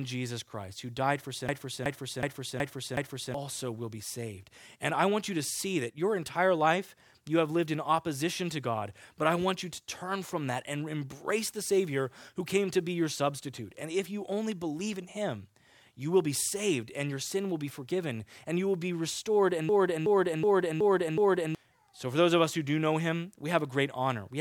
Jesus Christ, who died for sinners also will be saved. And I want you to see that your entire life you have lived in opposition to God, but I want you to turn from that and embrace the Savior who came to be your substitute. And if you only believe in Him, you will be saved and your sin will be forgiven and you will be restored and So, for those of us who do know him, we have a great honor. We